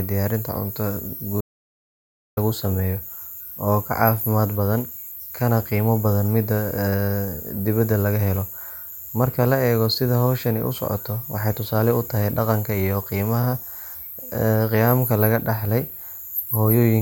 diyaarin cunto guri lagu sameeyo, oo ka caafimaad badan kana qiimo badan midda dibadda laga helo. Marka la eego sida hawshan u socoto, waxay tusaale u tahay dhaqanka iyo qiyamka laga dhaxlay hooyooyinkeen